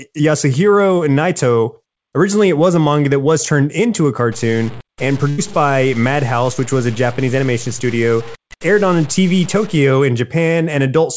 Yasuhiro Nightow. Originally, it was a manga that was turned into a cartoon and produced by Madhouse, which was a Japanese animation studio. Aired on TV Tokyo in Japan and Adult